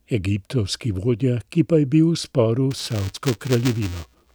egiptovski vodja, ki pa je bil v sporu s savdsko kraljevino.